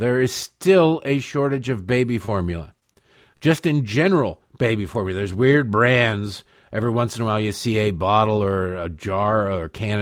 there is still a shortage of baby formula just in general baby formula there's weird brands every once in a while you see a bottle or a jar or